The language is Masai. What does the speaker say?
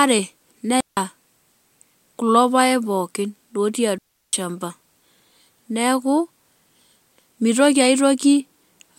kulo paek pookin lotii atua eleshamba niaku mitoki aetoki